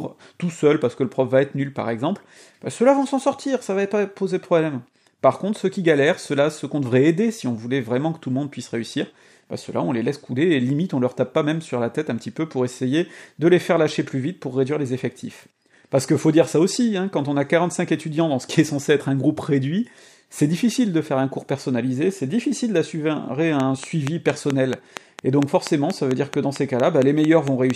tout seul parce que le prof va être nul par exemple, ben, ceux-là vont s'en sortir, ça va pas poser problème. Par contre, ceux qui galèrent, ceux-là, ceux qu'on devrait aider si on voulait vraiment que tout le monde puisse réussir, bah ceux-là, on les laisse couler et limite, on leur tape pas même sur la tête un petit peu pour essayer de les faire lâcher plus vite pour réduire les effectifs. Parce que faut dire ça aussi, hein, quand on a 45 étudiants dans ce qui est censé être un groupe réduit, c'est difficile de faire un cours personnalisé, c'est difficile d'assurer un suivi personnel. Et donc forcément, ça veut dire que dans ces cas-là, bah, les meilleurs vont réussir